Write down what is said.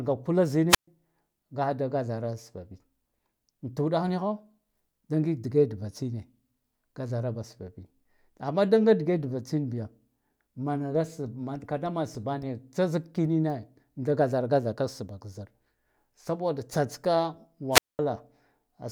manga kula zine ngada gathara sbba bi ta wdah niha da ngig dige dava tsi ne kathara ba sbba bi amma da nge dva tsin biya man rass kada man sbaa niya tsa zak kine da kathara kathaka sbba ka zar sabo da tsatska wahala a